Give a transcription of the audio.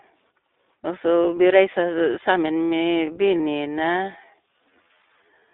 Og så vi reiser sammen med vennene